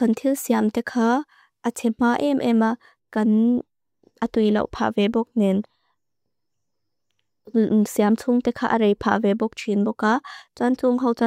kan til siam teka, ati maem ema kan atui lau pave buknen. Siam tung teka arei pave buk txin buka, tuan tung hotanat